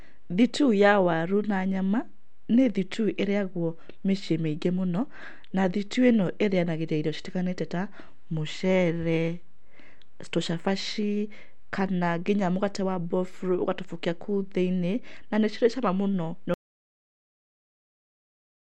Thitiu ya waru na nyama nĩ thitiu ĩrĩagwo mĩciĩ mĩingĩ mũno, na thitiu ĩno ĩrĩanagĩria irio citiganĩte ta mũcere, tũcabaci, kana nginya mũgate wa mboburũ ũgatubũkia kũu thĩinĩ, na nĩ cirĩ cama mũno nĩ